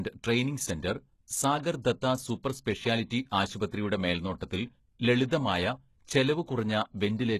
and training centre, Sagar‍ Dutta super‍ speciality ആശുപത്രിയുടെ മേല്‍നോട്ടത്തില്‍ ലളിതമായ, ചെലവു കുറഞ്ഞ വെന്റിലേറ്റര്‍